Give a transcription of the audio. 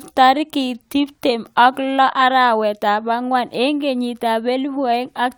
tarik tip tem ak lo arawet ab angwan eng kenyit ab elipu aeng ak